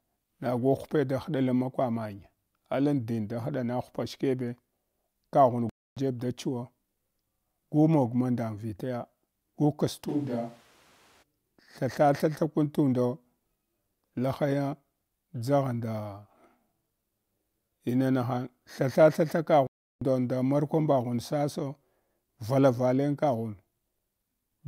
agu hupe dahaɗe nmakwa manya alhen din dahaɗama shkebe, kaghun jeb dachwa gu mug mandan vitaya, gu katsuda thathathathakum tundo bahaya dʒagha nda mama hang. Thalha tha tha kagun tundo nda markwambaghun saso valaralen kaghum